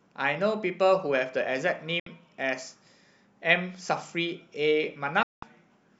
I know people who have the exact name as M Saffri A Manaf